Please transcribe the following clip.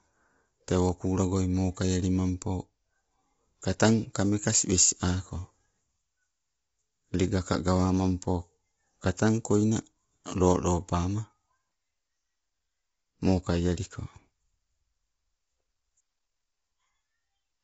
Tewo kulagoi mokai aliampo ka tang kamekas wesi ako, lega ka gawamampo ka tang koina lolobama mokai aliko.